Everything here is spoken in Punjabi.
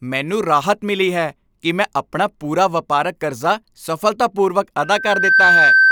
ਮੈਨੂੰ ਰਾਹਤ ਮਿਲੀ ਹੈ ਕਿ ਮੈਂ ਆਪਣਾ ਪੂਰਾ ਵਪਾਰਕ ਕਰਜ਼ਾ ਸਫ਼ਲਤਾਪੂਰਵਕ ਅਦਾ ਕਰ ਦਿੱਤਾ ਹੈ।